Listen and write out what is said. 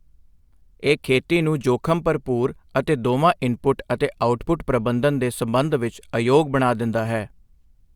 ਇਹ ਖੇਤੀ ਨੂੰ ਜੋਖਮ ਭਰਪੂਰ ਅਤੇ ਦੋਵਾਂ ਇਨਪੁਟ ਅਤੇ ਆਉਟਪੁੱਟ ਪ੍ਰਬੰਧਨ ਦੇ ਸੰਬੰਧ ਵਿੱਚ ਅਯੋਗ ਬਣਾ ਦਿੰਦਾ ਹੈ।